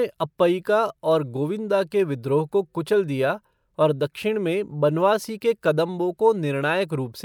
अप्पयिका और गोविंदा के विद्रोह को कुचल दिया और दक्षिण में बनवासी के कदंबों को निर्णायक रूप